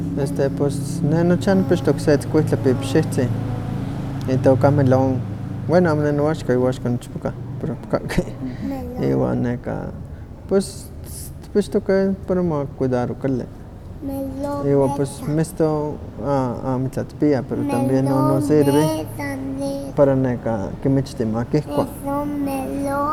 Este pues ne nochan nihpixtok se itzkuintli pipixihtzih, itoka melón, bueno amo ne noaxka iaxka nochpokah, pero ompa katki, iwa nekan pus tihpixtokeh para makuidaro kali, iwa pues miston amitla tihpia, pero también nonosirve para kimichtin makuhkua.